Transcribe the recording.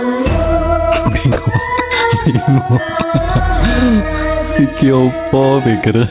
Bingo. Bingo. Bobby,